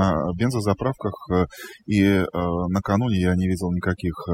на бензозаправках э, и э, накануне я не видел никаких